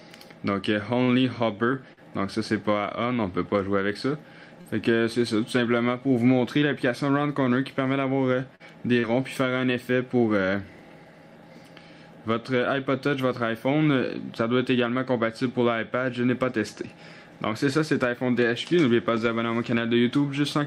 Donc euh, Only Hopper, donc ça c'est pas à on, on peut pas jouer avec ça c'est ça, tout simplement pour vous montrer l'application Round Corner qui permet d'avoir euh, des ronds puis faire un effet pour euh, votre iPod Touch, votre iPhone. Ça doit être également compatible pour l'iPad, je n'ai pas testé. Donc c'est ça, c'est iPhone DHQ. N'oubliez pas de vous abonner à mon canal de YouTube juste en